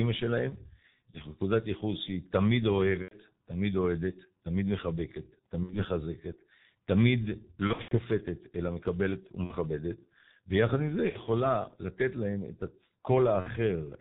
אימא שלהם, נקודת ייחוס שהיא תמיד אוהבת, תמיד אוהדת, תמיד מחבקת, תמיד מחזקת, תמיד לא שופטת, אלא מקבלת ומכבדת, ויחד עם זה יכולה לתת להם את הקול האחר,